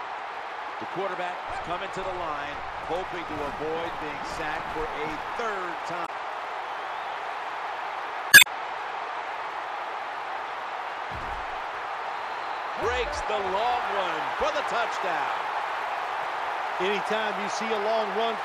The quarterback coming to the line, hoping to avoid being sacked for a third time. Breaks the long run for the touchdown. Anytime you see a long run